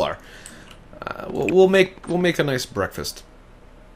are we'll, make we'll make a nice breakfast.